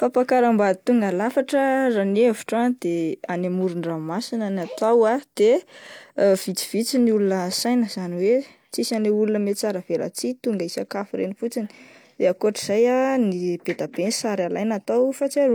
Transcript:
Fampakaram-bady tonga lafatra raha ny hevitro ah de any amoron-dranomasina no atao ah de vitsivitsy ny olona asaina izany hoe tsisy an'ilay olona miatsaravelatsihy tonga isakafo reny fotsiny de akotran'izay ah ny be dia be ny sary alaina atao fahatsiarovana.